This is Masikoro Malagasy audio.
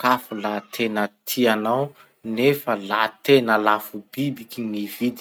la tena tianao nefa la tena lafo bibiky ny vidiny?